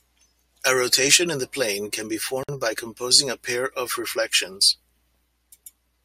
A rotation in the plane can be formed by composing a pair of reflections.